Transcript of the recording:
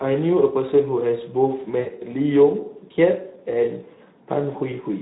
I knew A Person Who has Both Met Lee Yong Kiat and Tan Hwee Hwee